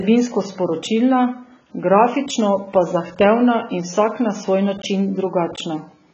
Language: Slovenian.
vsebinsko sporočilna, grafično pa zahtevna in vsak na svoj način drugačna.